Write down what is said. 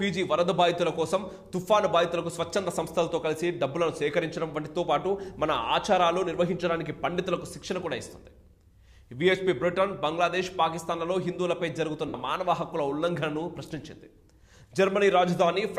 Fiji వరద బాధితుల కోసం తుఫాను బాధితులకు స్వచ్ఛంద సంస్థలతో కలిసి డబ్బులను సేకరించడం వంటితో పాటు మన ఆచారాలు నిర్వహించడానికి పండితులకు శిక్షణ కూడా ఇస్తుంది విఎస్పీ బ్రిటన్ బంగ్లాదేశ్ పాకిస్తాన్లలో హిందువులపై జరుగుతున్న మానవ హక్కుల ఉల్లంఘనను ప్రశ్నించింది జర్మనీ రాజధాని